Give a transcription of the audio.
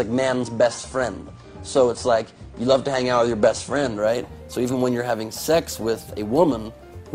like man's best friend. So it's like you love to hang out with your best friend, right? So even when you're having sex with a woman